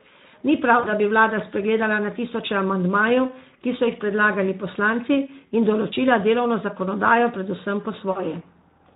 Ni prav, da bi vlada spregledala na tisoče amandmajev, ki so jih predlagali poslanci, in določila delovno zakonodajo predvsem po svoje.